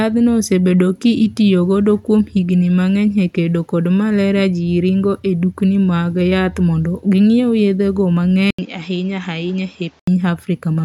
yathno osebedo ki itiyo godo kuom higni mang'eny e kedo kod maleria ji ringo e dukni mag yath mondo ginyiew yethego mang'eny ahinya ahinya e piny Afrika ma